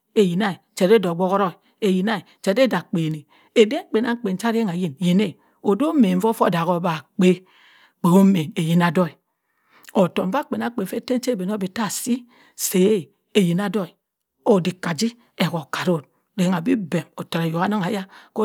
eyina eh che ho dey ogbohoro eyina che hay dey akpeney eden kpenangkpen cha rengha yin yineh odoh main foh odah fah kpay kpoy main eyina doh otohk vah kpenangkpen che tem cho obehnorbi tey asi sayh eyina doh oddik kah ji ehort kah rouh rengha bi bem otarohi nongheya